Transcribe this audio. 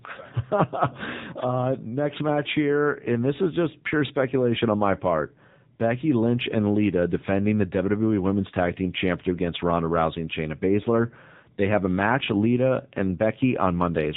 uh, next match here, and this is just pure speculation on my part. Becky Lynch and Lita defending the WWE Women's Tag Team Championship against Ronda Rousey and Shayna Baszler. They have a match, Lita and Becky, on Mondays